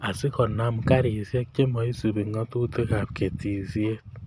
Asikonam garisiek che moisubi ngatutikab ketisiet